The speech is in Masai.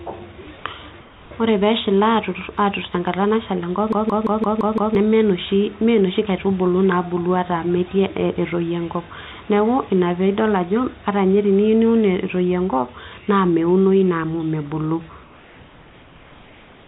ore pee eshil aatur tenkata nashal enkop imenoshi kaitubulu naabulu ata etoyio enkop, naa ina pee idol ajo ata teniyieu niun etoyio enkop naa meunoi naa amu mebulu.